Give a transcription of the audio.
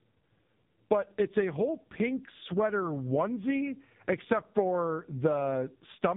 but it's a whole pink sweater onesie, except for the stomach